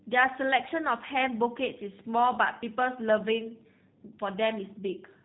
their selection of hand bouquets is small but people's loving for them is big